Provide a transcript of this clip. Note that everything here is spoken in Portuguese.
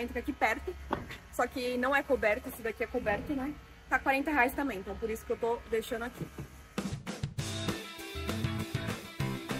que é aqui perto, só que não é coberto, esse daqui é coberto, né? Tá 40 reais também, então por isso que eu tô deixando aqui.